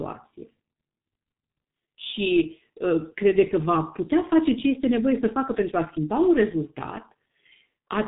situație și uh, crede că va putea face ce este nevoie să facă pentru a schimba un rezultat,